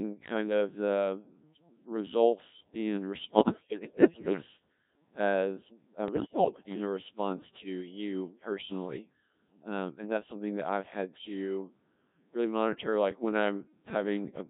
kind of the results and response to the business as a result in a response to you personally. Um, and that's something that I've had to really monitor, like when I'm having a